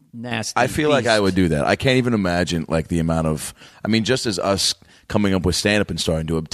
nasty. I feel beast. like I would do that. I can't even imagine like the amount of. I mean, just as us coming up with stand up and starting to